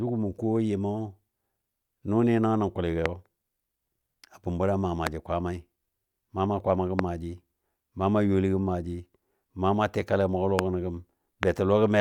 jʊgɔ mə ko yɨmɔ nʊni nəngən nən kuligiyo, a bʊmbur a maa maaji Kwaammai maa maa Kwaamma gəm maaji, maa maa youli gəm maaji, maa maa tikali a mʊgɔ lɔ gənɔ gəm, betilɔ gi